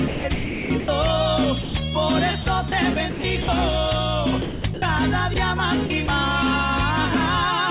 querido. Por eso te bendigo cada día más y más.